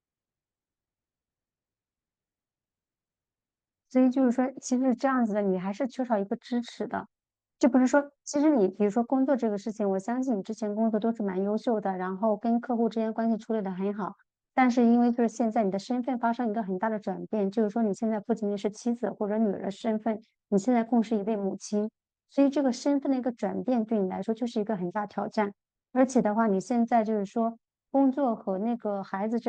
所以就是说，其实这样子的你还是缺少一个支持的，就不是说，其实你比如说工作这个事情，我相信你之前工作都是蛮优秀的，然后跟客户之间关系处理的很好，但是因为就是现在你的身份发生一个很大的转变，就是说你现在不仅仅是妻子或者女儿的身份，你现在更是一位母亲，所以这个身份的一个转变对你来说就是一个很大挑战，而且的话，你现在就是说工作和那个孩子这